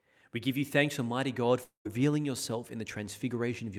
We give you thanks, Almighty God, revealing yourself in the transfiguration of